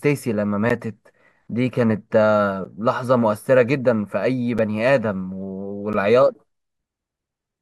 ستيسي لما ماتت دي كانت آه، لحظه مؤثره جدا في اي بني ادم و- والعياط